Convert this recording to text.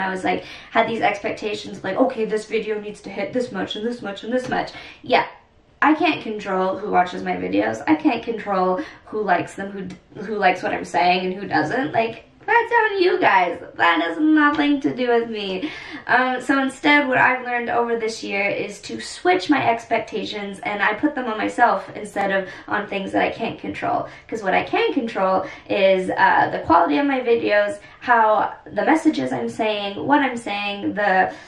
I was like, had these expectations like, okay, this video needs to hit this much and this much and this much. Yeah, I can't control who watches my videos. I can't control who likes them, who who likes what I'm saying and who doesn't. Like that's on you guys. That has nothing to do with me. Um, so instead, what I've learned over this year is to switch my expectations and I put them on myself instead of on things that I can't control. Because what I can control is uh, the quality of my videos, how the messages I'm saying, what I'm saying, the